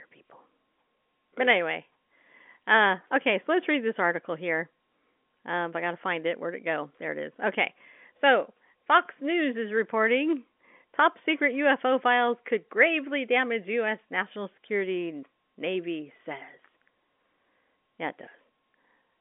people. But anyway. Uh, okay, so let's read this article here. Um, I got to find it. Where'd it go? There it is. Okay. So, Fox News is reporting top secret UFO files could gravely damage U.S. national security Navy says. Yeah, it does.